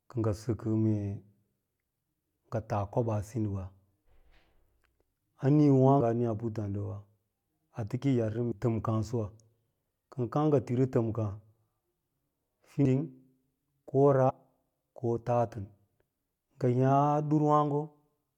ka ngə səkə mee ngə taa koɓa sinba, a nii wáágo ngaa nííyá puttáádiwau ateke yarsə tamká fiding ko rab ko tatən ngə niiyá durwáágo,